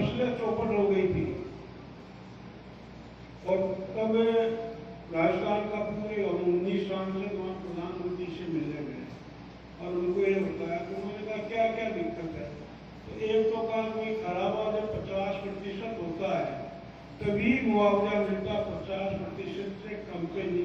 फसलें चौपट हो गई थी और तब राजस्थान का पूरे और उन्नीस सांसद वहां प्रधानमंत्री से मिलने गए और उनको ये बताया तो उन्होंने कहा क्या क्या दिक्कत है तो एक तो कहा कोई खराब जब पचास प्रतिशत होता है तभी मुआवजा मिलता पचास प्रतिशत से कम पे